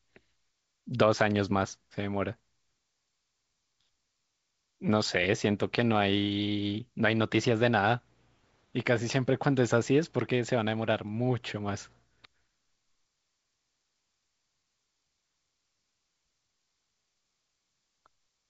dos años más se demora. No sé, siento que no hay, no hay noticias de nada. Y casi siempre cuando es así es porque se van a demorar mucho más.